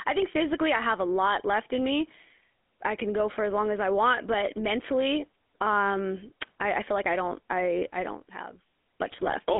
I think physically I have a lot left in me. I can go for as long as I want, but mentally, um, I, I, feel like I don't I, I don't have much left. Oh,